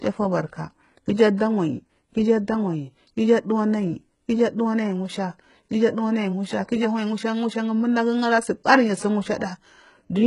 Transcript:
iju afudanka iju awayi iju adawoyi ku iju adiminayi ku iju aduwena yi ngusha ku iju anayi ngusha gu munagu ungura asi banyi su ngusha da